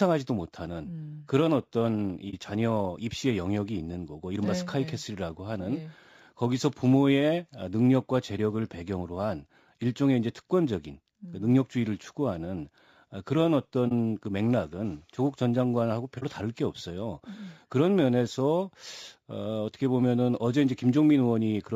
상상하지도 못하는 음. 그런 어떤 이 자녀 입시의 영역이 있는 거고 이른바 네, 스카이캐슬이라고 네. 하는 네. 거기서 부모의 아, 능력과 재력을 배경으로 한 일종의 이제 특권적인 그 음. 능력주의를 추구하는 아, 그런 어떤 그 맥락은 조국 전 장관하고 별로 다를 게 없어요. 음. 그런 면에서 어, 어떻게 보면은 어제 이제 김종민 의원이 그런